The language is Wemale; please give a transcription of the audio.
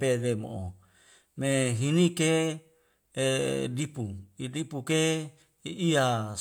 ria mo'o me hinike e dipu dipu ke i iya